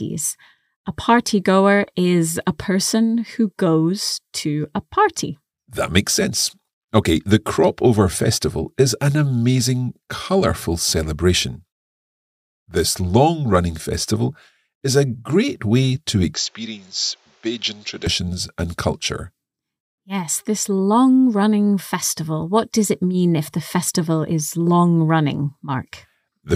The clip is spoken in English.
A party goer is a person who goes to a party. That makes sense. Okay, the Crop Over Festival is an amazing, colourful celebration. This long running festival is a great way to experience Bajan traditions and culture. Yes, this long running festival. What does it mean if the festival is long running, Mark? The